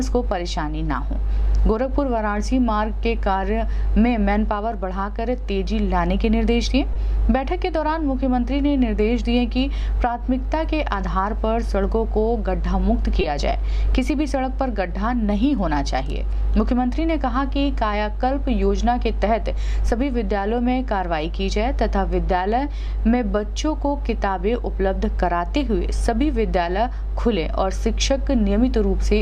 को परेशानी ना हो गोरखपुर वाराणसी मार्ग के कार्य में मैन पावर बढ़ाकर तेजी लाने के निर्देश दिए बैठक के दौरान मुख्यमंत्री ने निर्देश दिए कि प्राथमिकता के आधार पर सड़कों को गड्ढा मुक्त किया जाए किसी भी सड़क पर गड्ढा नहीं होना चाहिए मुख्यमंत्री ने कहा कि कायाकल्प योजना के तहत सभी विद्यालयों में कार्रवाई की जाए तथा विद्यालय में बच्चों को किताबें उपलब्ध कराते हुए सभी विद्यालय खुले और शिक्षक नियमित रूप से